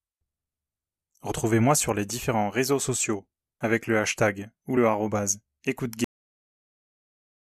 Retrouvez-moi sur les différents réseaux sociaux avec le hashtag ou le arrobase écoute-gay